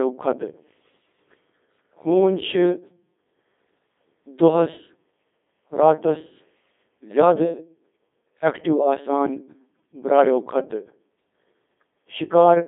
خۄد مۄختار آسان۔